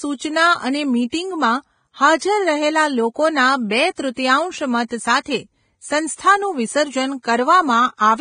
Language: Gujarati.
સૂચના અને મીટિંગમાં હાજર રહેલા લોકોના બે તૃતીયાંશ મત સાથે સંસ્થાનું વિસર્જન કરવામાં